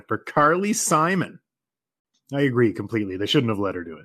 for Carly Simon. I agree completely. They shouldn't have let her do it.